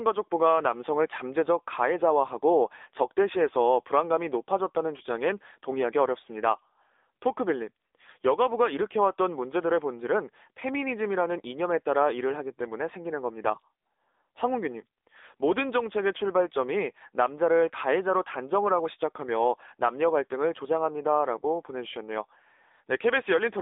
여성가족부가 남성을 잠재적 가해자화하고 적대시해서 불안감이 높아졌다는 주장엔 동의하기 어렵습니다. 토크빌님. 여가부가 일으켜왔던 문제들의 본질은 페미니즘이라는 이념에 따라 일을 하기 때문에 생기는 겁니다. 황웅규님. 모든 정책의 출발점이 남자를 가해자로 단정을 하고 시작하며 남녀 갈등을 조장합니다라고 보내주셨네요. 네, KBS 열린